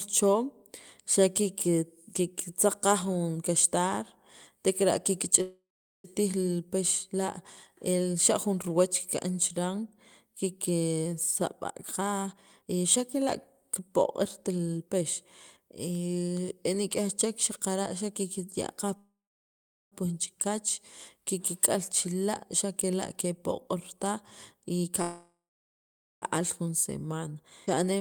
choom xa' kik kitzaq qaj jun kaxtar tek'ara' kikch'itij li pex la' xa' jun riwach kika'n chiran kike sab'a' qaj xa' kela' kipoq'or taj li pex e nik'yaj chek xaqara' xa' kikya' qaj pi jun chikyach kik'al chila' xa' kela' kepoq'or taj y ka'al jun semana cha'neem